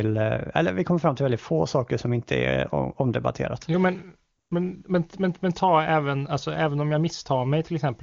eh, eller vi kommer fram till väldigt få saker som inte är omdebatterat. Jo men, men, men, men, men ta även, alltså även om jag misstar mig till exempel